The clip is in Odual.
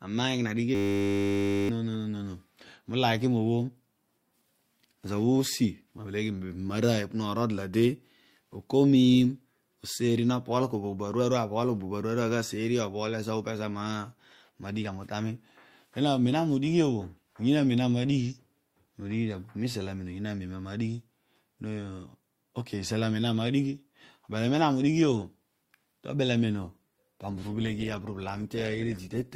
mie no dighi no, no, no, ami uliki mobh ezo bho usi ponobheleghi mibam arooy, otol olalade oko miim oseeri nopoghol kobo kobo aru aru abhogho kobo kobo aru aseeri, pezo pezo ami nodighi gha mobho tami den ezo, bho ami udighi bho, oyiin amem obho ami nadigh, ami to dighi dio aghebhiom izal amem, ok, izal amem mobho ami nadigh obel amen ami udighi bho tobel amem bho pami ubheleghii aburublol ami olo idi tetere